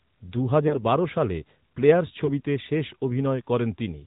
দুহাজার বারো সালে ‘প্লেয়ার্স’ ছবিতে শেষ অভিনয় করেন তিনি।